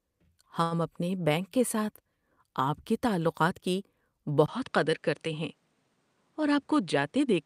ہم اپنے بینک کے ساتھ آپ کے تعلقات کی بہت قدر کرتے ہیں، اور آپ کو جاتے دیکھ کر